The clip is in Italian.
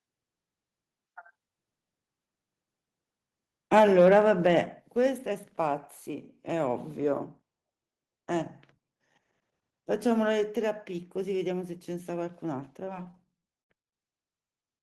allora vabbè, questa è spazi, è ovvio. Eh, facciamo una lettera P così vediamo se ce ne sta qualcun'altra, va?